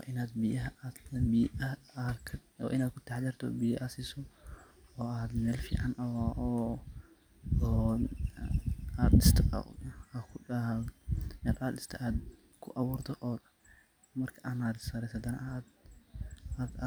inaad kataxadarto biyaa aad siso oo mel fican aad dhisto oo aad ku aburto oo marka aad nasiriso